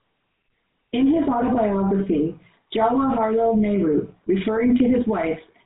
In his autobiography, Jawaharlal Nehru, referring to his wife,